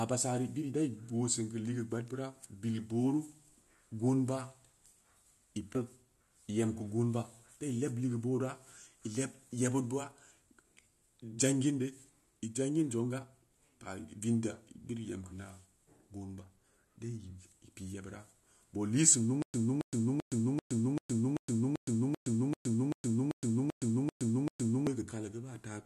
baah sari biri da'i woosin keu hgeu gbaad bura bil booru goonba i tep i em keu goonba da'i leb ligeu bora ileb yebud bo'a i jangin be i jangin jonga pa vendal biri i em keu naa goonba da'i yip i pii yebura boo lisin numu wo'i keu kali gen ba ta